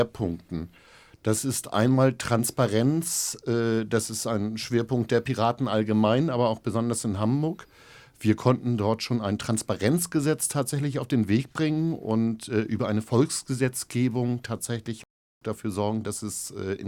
Schwerpunkten. Das ist einmal Transparenz, äh, das ist ein Schwerpunkt der Piraten allgemein, aber auch besonders in Hamburg. Wir konnten dort schon ein Transparenzgesetz tatsächlich auf den Weg bringen und äh, über eine Volksgesetzgebung tatsächlich dafür sorgen, dass es äh, in